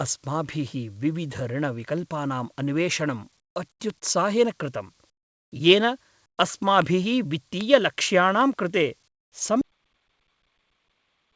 अस्माभिः विविधऋणविकल्पानां अन्वेषणम् अत्युत्साहेन कृतम्, येन अस्माभिः वित्तीयलक्ष्याणां कृते सम्यक्